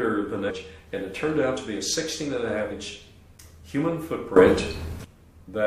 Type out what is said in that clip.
the next ledge, and it turned out to be a 16 and a half inch human footprint that